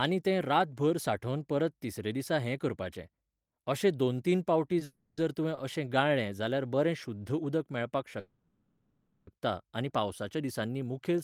आनी तें रातभर साठोवन परत तिसरे दिसा हें करपाचें. अशें दोन तीन पावटी जर तूवें अशें गाळ्ळे जाल्यार बरें शूध्द उदक मेळपाक शकता आनी पावसाच्या दिसांनी मुखेल